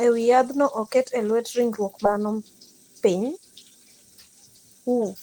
e wi yadhno oket e lwet riwruok dhano piny ngima